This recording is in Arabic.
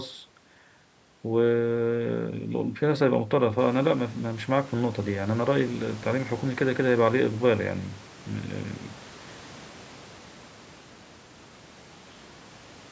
والقياس هيبقى مضطرة فأنا لا ما- ما- مش معاك في النقطة دي يعني أنا رأيي التعليم الحكومي كده كده هيبقى عليه إقبال يعني